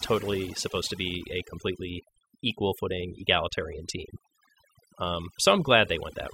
totally supposed to be a completely equal footing, egalitarian team. Um, so I'm glad they went that